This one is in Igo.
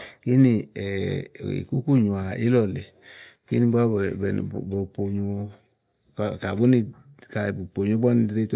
Kínì ìkúkú nyoà ílɔ̀lèe kíni búá be ni po bo ponyo kabùú nì ka bù ponyo ígbɔ úni dre tè